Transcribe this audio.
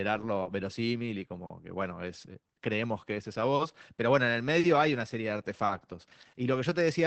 considerarlo verosímil y como que bueno, es, eh, creemos que es esa voz. Pero bueno, en el medio hay una serie de artefactos. Y lo que yo te decía